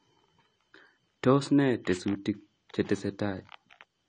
tos ne tesutiik chetesetai ?